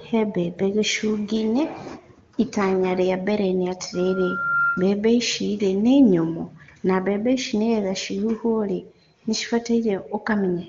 mbembe gĩcunginĩ, itana rĩa mbere nĩatĩrĩrĩ, mbembe ici rĩ, nĩ nyũmũ? na mbembe ici nĩgetha cihuhwo rĩ, nĩcibataire ũkamenya